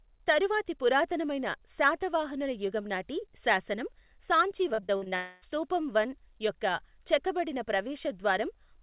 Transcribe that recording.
తరువాతి పురాతనమైన శాతవాహనుల యుగం నాటి శాసనం, సాంచి వద్ద ఉన్న స్థూపం వన్ యొక్క చెక్కబడిన ప్రవేశద్వారం